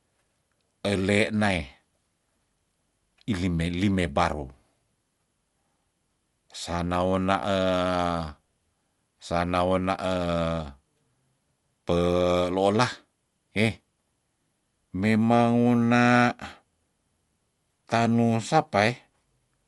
ele nae ilime- lime barung, sana ona pe lola heh memang ona tano sapa e